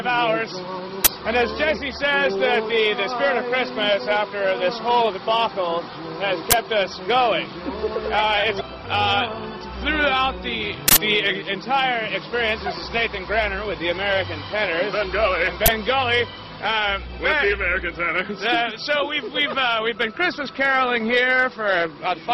hours. And as Jesse says that the, the spirit of Christmas after this whole debacle has kept us going, uh, it's Uh, throughout the the entire experience, this is Nathan Granner with the American Tenors. Ben Gully. And ben Gully uh, With the American Santa. uh, so we've we've uh, we've been Christmas caroling here for about